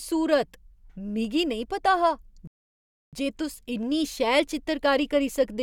खूबसूरत ! मिगी नेईं पता हा जे तुस इन्नी शैल चित्तरकारी करी सकदे